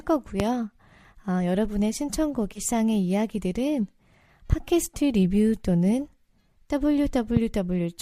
거고요. 어, 여러분의 신청곡이나 일상의 이야기들은 팟캐스트 리뷰 또는